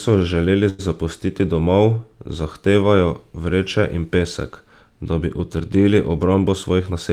želeli zapustiti domov, zahtevajo vreče in pesek, da bi utrdili obrambo svojih naselij.